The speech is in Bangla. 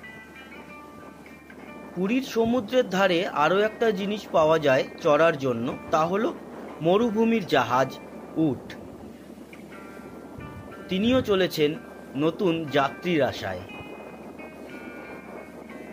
পুরীর সমুদ্রের ধারে আরও একটা জিনিস পাওয়া যায় চড়ার জন্য তা হল মরুভূমির জাহাজ উঠ তিনিও চলেছেন নতুন যাত্রীর আশায়